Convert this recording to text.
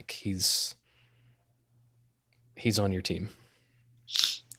he's he's on your team.